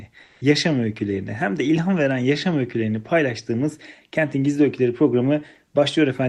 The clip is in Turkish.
yaşam öykülerini hem de ilham veren yaşam öykülerini paylaştığımız Kentin Gizli Öyküleri programı başlıyor efendim.